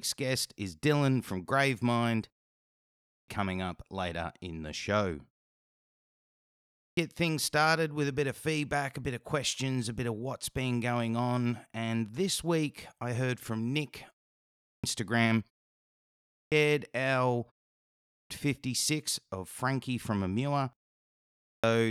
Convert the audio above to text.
guest is Dylan from Gravemind, coming up later in the show. get things started with a bit of feedback, a bit of questions, a bit of what's been going on. And this week I heard from Nick Instagram. shared our 56 of Frankie from Amua, also